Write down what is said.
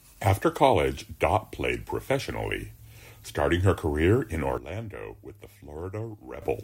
After college Dot played professionally, starting her career in Orlando with the Florida Rebels.